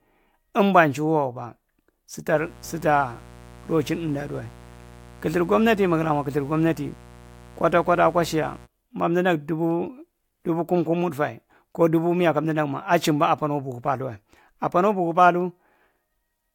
emba nchuwan wakwa sitaa rochin emda duwae kathir gomnati muga lamwa kathir gomnati kwata kwataa kwa shiya mandu nag kkum kum mutfae dubu miya kandu nak ma achimba apanaw buku pathu wae apanow buku paathu